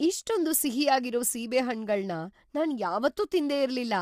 ಇಷ್ಟೊಂದ್ ಸಿಹಿಯಾಗಿರೋ ಸೀಬೆ ಹಣ್ಣ್‌ಗಳ್ನ ನಾನ್ ಯಾವತ್ತೂ ತಿಂದೇ ಇರ್ಲಿಲ್ಲ!